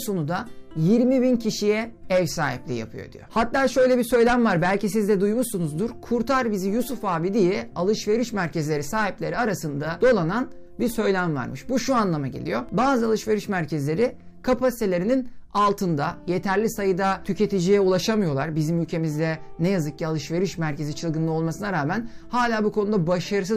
sonu da 20 bin kişiye ev sahipliği yapıyor diyor. Hatta şöyle bir söylem var belki siz de duymuşsunuzdur. Kurtar bizi Yusuf abi diye alışveriş merkezleri sahipleri arasında dolanan bir söylem varmış. Bu şu anlama geliyor. Bazı alışveriş merkezleri kapasitelerinin altında yeterli sayıda tüketiciye ulaşamıyorlar. Bizim ülkemizde ne yazık ki alışveriş merkezi çılgınlığı olmasına rağmen hala bu konuda başarısız